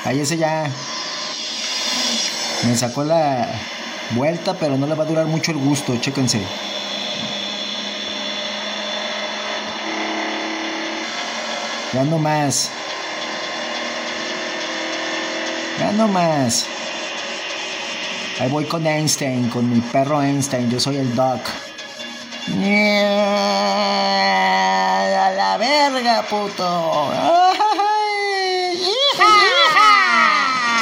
ahí ese ya me sacó la vuelta, pero no le va a durar mucho el gusto, chéquense. Ya nomás. más. Ya nomás. Ahí voy con Einstein, con mi perro Einstein. Yo soy el Doc. ¡A la verga, puto! ¡Hija!